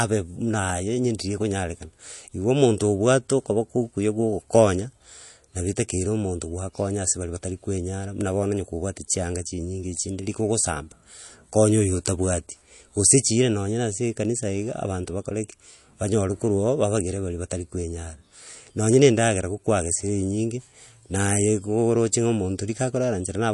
abe buna aye onye ndiri ekonyarekana. Igo omonto obwate okoboko okuya bwa ogokonya, nabo etakeire omonto gwakonya ase baria batari koenyara buna bono onye kobwate chianga chinyinge echinde, rika ogosamba, konya oyo tabwati, gose chiire nonye na ase ekanisa iga abanto bakore ki, banyore korwo oo babagere baria batari koenyara. Nonye na endagera igo kwagesire enyinge, naye gooroche omonto rika akorara nchera na